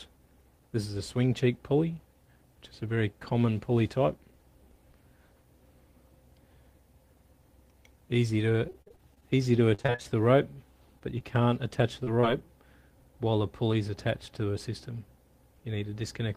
This is a swing cheek pulley, which is a very common pulley type. Easy to easy to attach the rope, but you can't attach the rope while the pulley's attached to a system. You need to disconnect